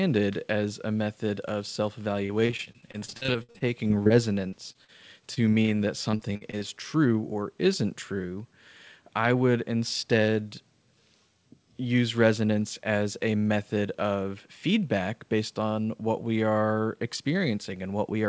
expanded as a method of self evaluation. Instead of taking resonance to mean that something is true or isn't true, I would instead use resonance as a method of feedback based on what we are experiencing and what we are